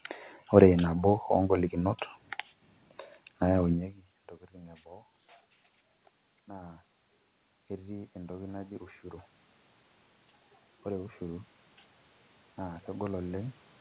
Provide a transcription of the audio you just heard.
Ore nabo ongolikinot naayaunyieki intokitin eboo naa ketii entoki naji ushuru ore ushuru naa kegol oleng'